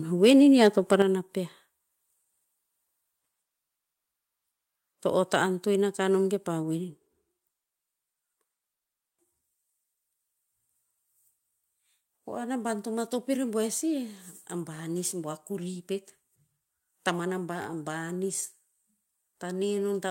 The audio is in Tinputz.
voen inia to parana peah. To ot ta anteon aka nom ke pa voen. Po o a naban to matop i rebuer sih, a banis bo a kori pet. Taman a ba- banis. Tane non